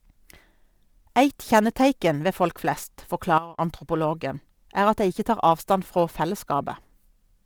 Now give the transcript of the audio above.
Eit kjenneteikn ved folk flest, forklarer antropologen, er at dei ikkje tar avstand frå fellesskapet.